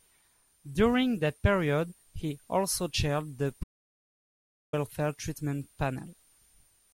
During that period he also chaired the Welfare Treatment Panel.